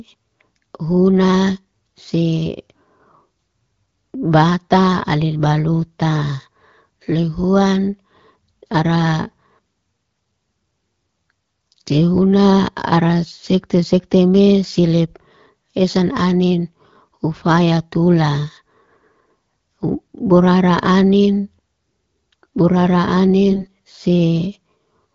sehuna, se bata alilbaluta. Loy huan ara sehuna ara sekte sekte mesile esan anin ufaya tula. Um borara anin, borara anin se